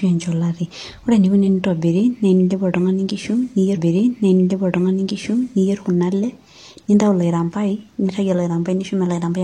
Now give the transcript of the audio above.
encholati naa ore enikoni tenitobiri naa ilep oltung'ani niyierr kuna ale nintau ilo airambai nirragie ilo airambai